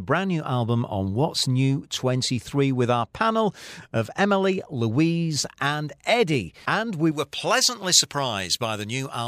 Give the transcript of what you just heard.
brand new album on What's New 23 with our panel of Emily, Louise, and Eddie. And we were pleasantly surprised by the new